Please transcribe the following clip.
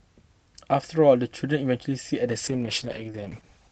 after all the children eventually sit at the same national exam